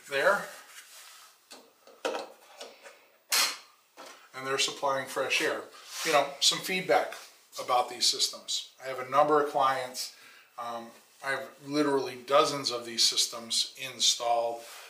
there. And they're supplying fresh air. You know, some feedback about these systems. I have a number of clients. Um, I have literally dozens of these systems installed.